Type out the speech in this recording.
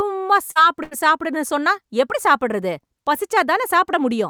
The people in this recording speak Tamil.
சும்ம்மா சாப்டு சாப்டுன்னு சொன்னா எப்டி சாப்டறது... பசிச்சாதான சாப்டமுடியும்..